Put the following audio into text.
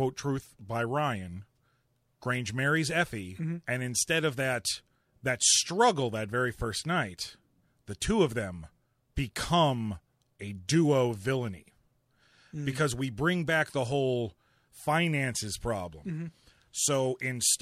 truth by Ryan. Grange marries Effie, mm-hmm. and instead of that that struggle that very first night, the two of them become a duo villainy. Mm-hmm. Because we bring back the whole finances problem. Mm-hmm. So instead